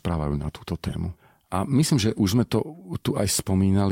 rozprávajú na túto tému. A myslím, že už sme to tu aj spomínali,